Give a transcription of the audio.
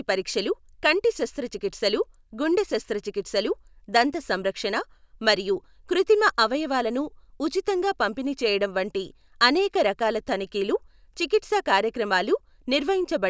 పరీక్షలు, కంటి శస్త్రచికిత్సలు, గుండె శస్త్రచికిత్సలు, దంత సంరక్షణ, మరియు కృత్రిమ అవయవాలను ఉచితంగా పంపిణీ చేయడం వంటి అనేక రకాల తనిఖీలు, చికిత్సా కార్యక్రమాలు నిర్వహించబడ్డాయి.